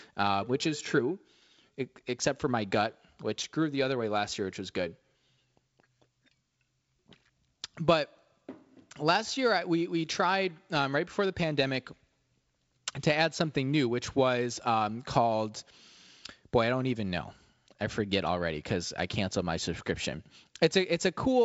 uh, which is true, except for my gut, which grew the other way last year, which was good. But last year I, we we tried um, right before the pandemic to add something new, which was um, called boy, I don't even know. I forget already because I canceled my subscription. It's a it's a cool